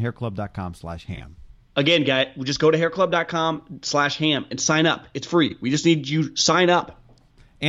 hairclub.com slash ham again guy we just go to hairclub.com slash ham and sign up it's free we just need you sign up